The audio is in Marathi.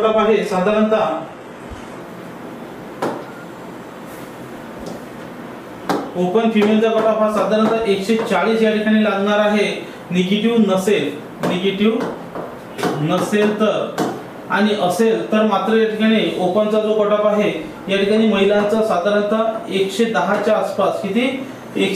ऑफ आहे साधारणतः ओपन फिमेलचा कट हा साधारणतः एकशे चाळीस या ठिकाणी लागणार आहे निगेटिव्ह नसेल निगेटिव्ह नसेल तर आणि असेल तर मात्र या ठिकाणी ओपनचा जो ऑफ आहे या ठिकाणी महिलांचा साधारणतः एकशे दहाच्या आसपास किती एकशे